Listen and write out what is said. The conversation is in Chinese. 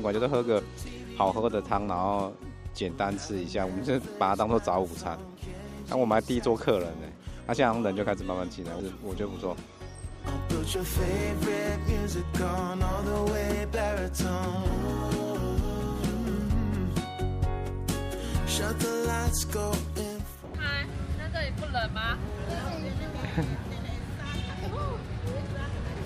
馆就是喝个好喝的汤，然后简单吃一下，我们就把它当做早午餐。那我们还第一桌客人呢，那现在人就开始慢慢进来，我觉得不错。嗨，那这里不冷吗？